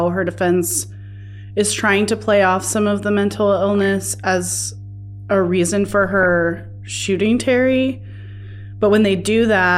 her defense is trying to play off some of the mental illness as a reason for her shooting Terry. But when they do that,